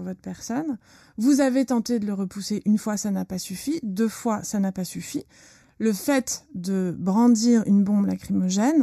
votre personne. Vous avez tenté de le repousser une fois, ça n'a pas suffi, deux fois, ça n'a pas suffi le fait de brandir une bombe lacrymogène